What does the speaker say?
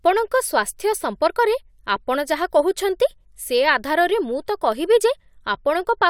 ଆପଣଙ୍କ ସ୍ୱାସ୍ଥ୍ୟ ସମ୍ପର୍କରେ ଆପଣ ଯାହା କହୁଛନ୍ତି, ସେ ଆଧାରରେ ମୁଁ ତ କହିବି ଯେ ଆପଣଙ୍କ